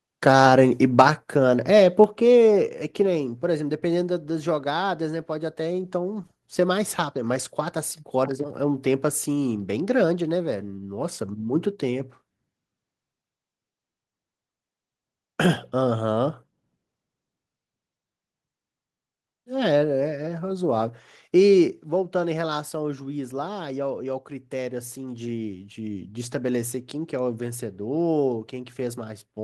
Cara, e bacana. É, porque é que nem, por exemplo, dependendo da- das jogadas, né? Pode até então ser mais rápido, mas 4 a 5 horas é um, é um tempo assim, bem grande, né, velho? Nossa, muito tempo. Aham. É, é, é razoável. E voltando em relação ao juiz lá e ao, e ao critério assim de, de, de estabelecer quem que é o vencedor, quem que fez mais